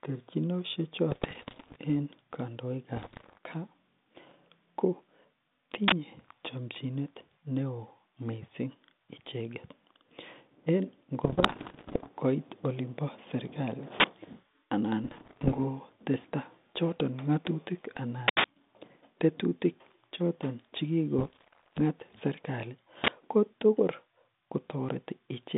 terchinoshe chotet en kandoikab kaa kotinye chomchinet neeo mising icheket en ngopa koit olimpo serkali anan ngotesta choton ngotutik anan tetutik choton chekikongat serkali kotokor kotoreti